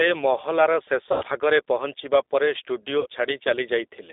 ମହଲାର ଶେଷ ଭାଗରେ ପହଞ୍ଚିବା ପରେ ଷ୍ଟୁଡିଓ ଛାଡ଼ି ଚାଲି ଯାଇଥିଲେ ।